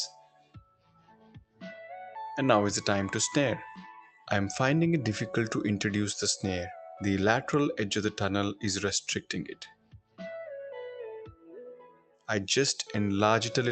And now is the time to snare. I am finding it difficult to introduce the snare. The lateral edge of the tunnel is restricting it. I just enlarge it a